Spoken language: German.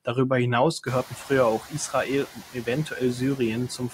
Darüber hinaus gehörten früher auch Israel und eventuell Syrien zum